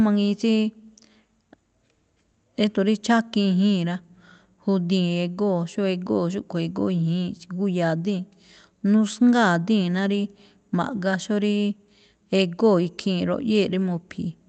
mangiin tsí, édo̱ rí chákiin i̱jíi̱n rá, judii̱n egóo̱ xóo egóo xúkhue̱ egóó ijíi̱n, tsiguya̱a̱ a̱díi̱n, nusngáa̱ a̱díi̱n ná rí ma̱ꞌga xóo rí egóo ikhii̱n roꞌyée̱ rí mu̱phi̱i̱,